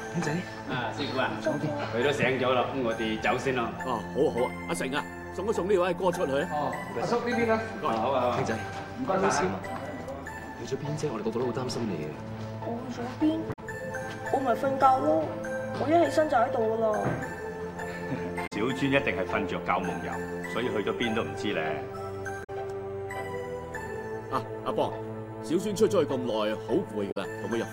喂仔，啊，师傅啊，早啲，佢都醒咗啦，咁我哋走先咯。哦，好啊好啊，阿成啊，送一送呢位哥出去。哦，阿叔呢邊啊，好啊好啊，仔，唔該老去咗邊啫？我哋个个都好擔心你啊。去咗邊？我咪瞓覺咯，我一起身就喺度噶啦。小專一定系瞓着搞夢遊，所以去咗邊都唔知咧。啊，阿波。小孙出咗去咁耐，好攰啦，同佢入